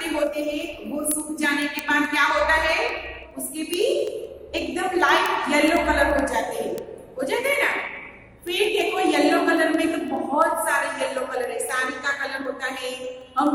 होते हैं वो सूख जाने के बाद क्या होता है उसके भी एकदम लाइट येलो कलर हो जाते हैं हो जाते हैं ना फिर देखो येलो कलर में तो बहुत सारे येलो कलर है साड़ी का कलर होता है हम